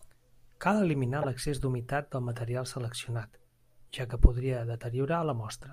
Cal eliminar l'excés d'humitat del material seleccionat, ja que podria deteriorar la mostra.